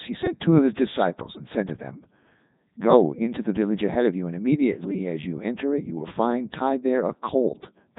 he sent two of his disciples and said to them, Go into the village ahead of you, and immediately as you enter it, you will find tied there a colt